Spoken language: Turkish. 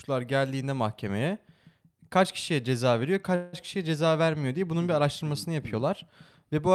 geldiğinde mahkemeye kaç kişiye ceza veriyor kaç kişiye ceza vermiyor diye bunun bir araştırmasını yapıyorlar. Ve bu